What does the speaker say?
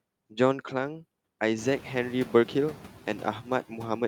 John Clang Isaac Henry Burkill and Ahmad Mohamed